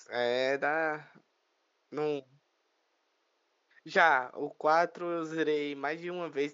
É, dá. Não. Já, o 4 eu zerei mais de uma vez,